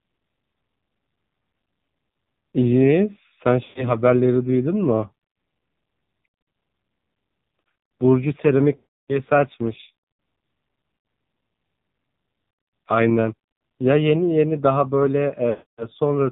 İyi. Sen şey haberleri duydun mu? Burcu seramik atölyesi açmış. Aynen. Ya yeni yeni daha böyle son